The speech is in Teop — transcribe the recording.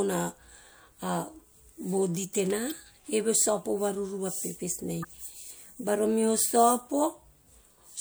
bona body tene eve a sopo varuvuvu a purpose ne. Bara o meho sopo o